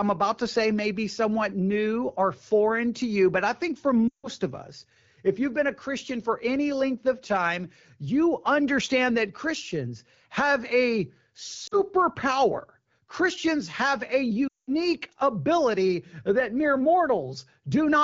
I'm about to say may be somewhat new or foreign to you, but I think for most of us, if you've been a Christian for any length of time, you understand that Christians have a superpower. Christians have a unique ability that mere mortals do